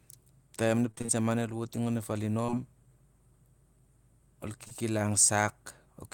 Taim na eo tinsaman el wat ting oneo falinon, ol kikilang sak, el